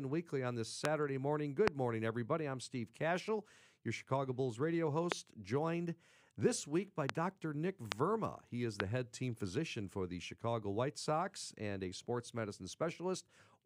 Weekly on this Saturday morning. Good morning, everybody. I'm Steve Kashul, your Chicago Bulls radio host, joined this week by Dr. Nick Verma. He is the head team physician for the Chicago White Sox and a sports medicine specialist,